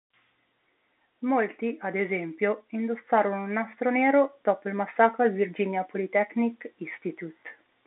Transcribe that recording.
Molti ad esempio, indossarono un nastro nero dopo il massacro al Virginia Polytechnic Institute.